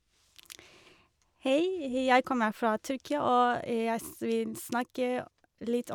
Hei, jeg kommer fra Tyrkia, og jeg s vil snakke litt